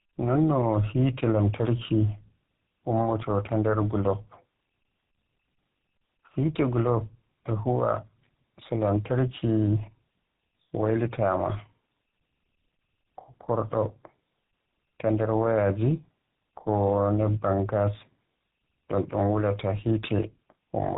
nonno hite lamtarki ummoto e nder gulop, hite gulof e huwa so lantarki waylitaama ko kordo, ta nder wayaaji ko nebban gas dun dan wulaata hite ummoto.